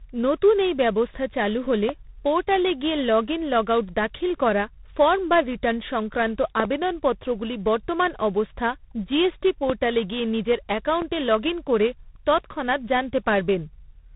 নতুন এই ব্যবস্থা চালু হলে পোর্টালে গিয়ে লগইন লগআউট দাখিল করা ফর্ম বা রিটার্ন সংক্রান্ত আবেদনপত্রগুলি বর্তমান অবস্থা জিএসটি পোর্টালে গিয়ে নিজের অ্যাকাউন্টে লগইন করে তৎক্ষণাৎ জানতে পারবেন।